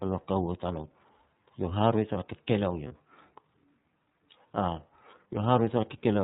na kaua tanou. Eiau haroi tara kekeleo ien eiau haro tara kekeleo